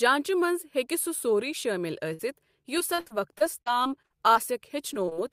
جانٛچہِ منٛز ہٮ۪کہِ سُہ سورُی شٲمِل ٲسِتھ یُس اَتھ وقتَس تام آسیٚکھ ہیٛچھنومُت